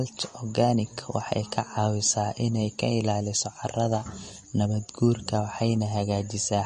organic waxay ka caawisaa inay ka ilaaliso carrada nabaadguurka waxayna hagaajisaa